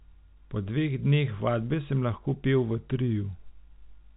Po dveh dneh vadbe sem lahko pel v triu.